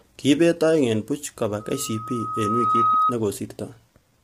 Kibet aeng eng buch koba KCB eng wikit nekosirtoi.